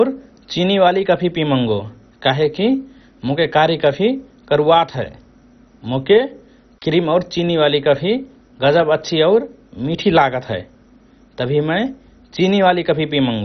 और चिनी वाली कफि पिमङ्गो काहेकि मोके कारि कफि करुवात हए । मोके क्रिम और चिनी वाली कफि गजब अच्छि और मिठि लागत हए । तभि मए चिनी वाली कफि पिमङ्गो